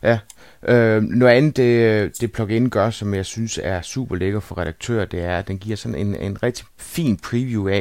ja. Øh, noget andet, det, det plugin gør, som jeg synes er super lækker for redaktører, det er, at den giver sådan en, en rigtig fin preview af,